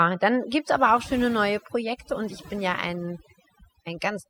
dann gibt es aber auch schöne neue Projekte und ich bin ja ein, ein ganz